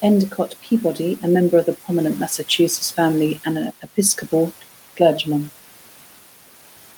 Endicott Peabody, a member of a prominent Massachusetts family and an Episcopal clergyman.